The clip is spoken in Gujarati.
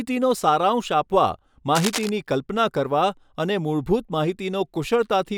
માહિતીનો સારાંશ આપવા, માહિતીની કલ્પના કરવા અને મૂળભૂત માહિતીનો કુશળતાથી